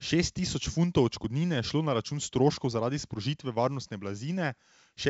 Šest tisoč funtov odškodnine je šlo na račun stroškov zaradi sprožitve varnostne blazine,